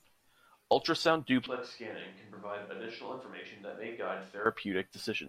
Ultrasound duplex scanning can provide additional information that may guide therapeutic decisions.